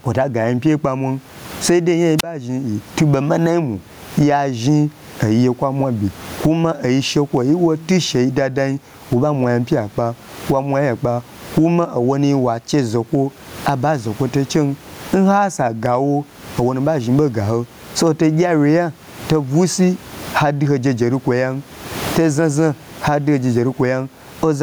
Kwota gayi ayin pyeyi kpamwan said ei oyam yi ba zhn yitu bo manayi mu ya zhn oyiye twa mwa be kwu ma oyi shekwoy nwo tun nshe yiyiwoge oyi dadayi woba mwayi ayipeyi okpan wa mwa ye akpa kuma owonu zhi wache zokwo aba zokwo to chen nhasagawo oworu ba zhn bo gaho hoto gye wye ya tobwi si hodu jeje lukwoyan, to zona zna hadu ho jejelukwo yan